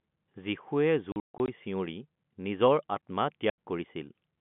যীশুৱে জোৰকৈ চিঞৰি নিজৰ আত্মা ত্যাগ কৰিছিল।